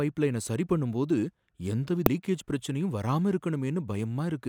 Pipeline சரி பண்ணும்போது எந்தவித லீக்கேஜ் பிரச்சினையும் வராம இருக்கணுமேன்னு பயமா இருக்கு.